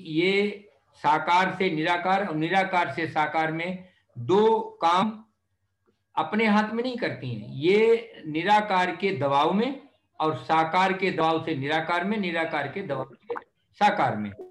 ये साकार से निराकार और निराकार से साकार में दो काम अपने हाथ में नहीं करती हैं ये निराकार के दबाव में और साकार के दबाव से निराकार में निराकार के दबाव से साकार में